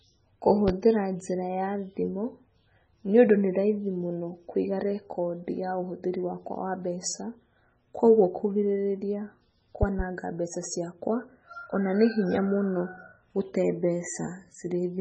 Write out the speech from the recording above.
Kũhũthĩra njĩra ya thimũ nĩ ũndũ nĩ raithi mũno kũiga rekodi ya ũhũthĩri wakwa wa mbeca koguo kũgirĩrĩria kwananga mbeca ciakwa.